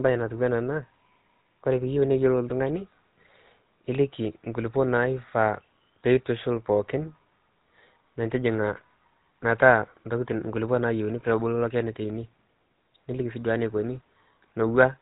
embae natiu anaa ena, kore piiyieu neyiolou oltung'ani niliki nkulupuo naifaa peitushul pookin metijing'a metaa ntokitin nkulupuo nayieuni, peeku loken itaini, niliki sii duo enaikoni newua